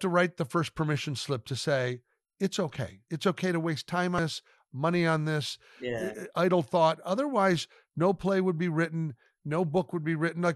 to write the first permission slip to say, it's okay. It's okay to waste time this, money on this, yeah. idle thought. Otherwise, no play would be written no book would be written. Like